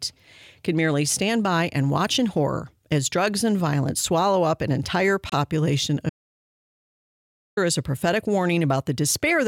can merely stand by and watch in horror as drugs and violence swallow up an entire population of is a prophetic warning about the despair